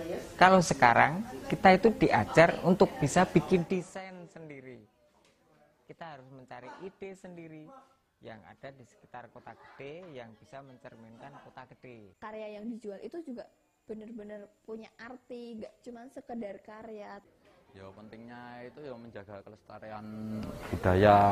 Kalau sekarang kita itu diajar untuk bisa bikin desain sendiri. Kita harus mencari ide sendiri, yang ada di sekitar kota gede yang bisa mencerminkan kota gede. Karya yang dijual itu juga benar-benar punya arti, gak cuma sekedar karya ya pentingnya itu ya menjaga kelestarian budaya